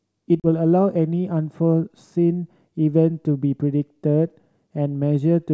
it will allow any unforeseen event to be predicted and measure to